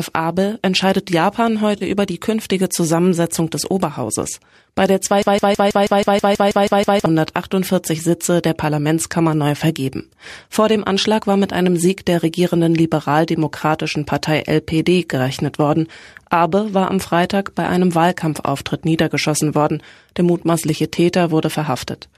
Abe entscheidet Japan heute über die künftige Zusammensetzung des Oberhauses. Bei der zweitägigen 248 Sitze der Parlamentskammer neu vergeben. Vor dem Anschlag war mit einem Sieg der regierenden liberal-demokratischen Partei LPD gerechnet worden. Abe war am Freitag bei einem Wahlkampfauftritt niedergeschossen worden. Der mutmaßliche Täter wurde verhaftet.